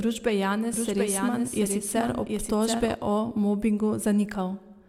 družbe Janez Resman je sicer obtožbe o mobingu zanikal.